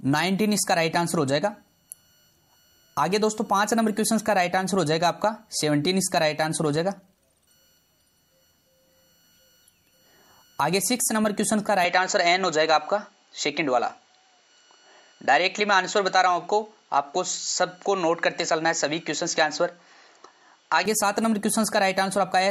nineteen इसका right answer हो जाएगा आगे दोस्तों पांच नंबर क्वेश्चन का राइट आंसर हो जाएगा आपका सेवनटीन इसका राइट आंसर हो जाएगा आगे सिक्स नंबर क्वेश्चन का राइट आंसर एन हो जाएगा आपका सेकंड वाला डायरेक्टली मैं आंसर बता रहा हूं आपको आपको सबको नोट करते चलना है सभी क्वेश्चन के आंसर आगे सात नंबर क्वेश्चन का राइट आंसर आपका